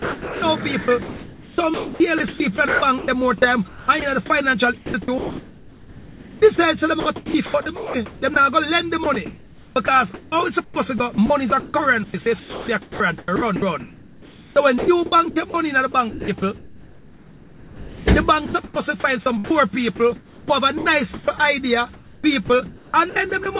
I mean now, people, some careless people at the bank them more time and in you the financial institute decide so them going to thief out the money. Them not going to lend the money. Because how it's supposed to go, money is a currency. So it's supposed to be a current, a run, run. So when you bank your money in the bank, people, the bank supposed to find some poor people who have a nice little idea, people, and lend them the